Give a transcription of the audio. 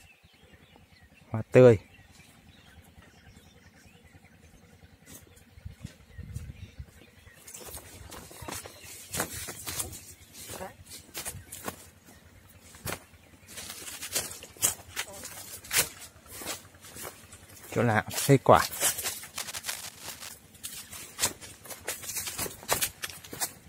hoa tươi chỗ nào cây quả